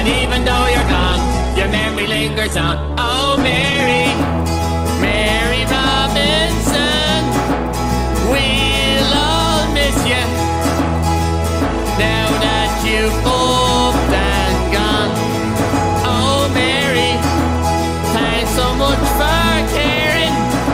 And even though you're gone, your memory lingers on. Oh, Mary, Mary Robinson, we'll all miss you. Now that you've